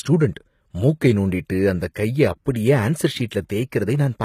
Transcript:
student மூக்கை நோண்டிட்டு அந்தக் கைய அப்படியே ஆன்சர் ஷீட்ல தேய்க்கிறதை நான்